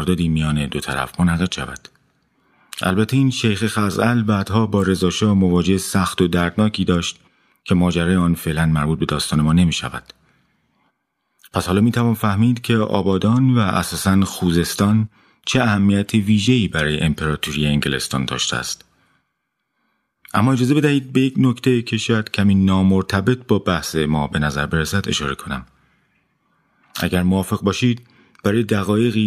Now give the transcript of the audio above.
میان دو طرف منعقد شود. البته این شیخ خزعل بعدها با رزاشا مواجه سخت و دردناکی داشت که ماجره آن فعلا مربوط به داستان ما نمی شود. پس حالا می توان فهمید که آبادان و اساسا خوزستان چه اهمیت ویژه‌ای برای امپراتوری انگلستان داشته است. اما اجازه بدهید به یک نکته که شاید کمی نامرتبط با بحث ما به نظر برسد اشاره کنم. اگر موافق باشید برای دقایقی